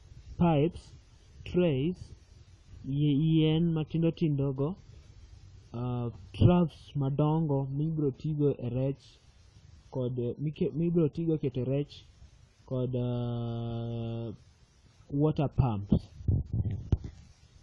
pipes, trays, yien matindo tindo go, ah troughs madongo mibrotigo e rech, kod mibrotigo e keto rech. Kod water pumps.